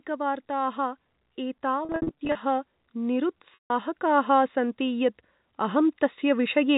दैनिकवार्ताः एतावन्त्यः निरुत्साहकाः सन्ति यत् अहम् तस्य विषये